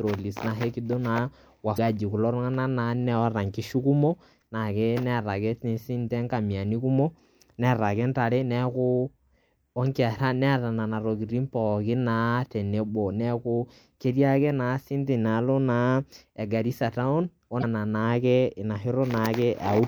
pastrolist ashu enkijo naa wafugaji kulo tunganak naa loota nkishu kumok na neeta ake sinche nkamiani kumok, neeta ake ntare neeku onkera neeta nena tokitin pookin naa tenebo neku ketii naa inaalo e Garissa town]cs] we inaalo naake ina [csoutskirt